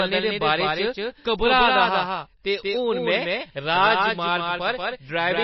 बदलने दे बारे च घबरा दा हा, ते हून में राजमार्ग पर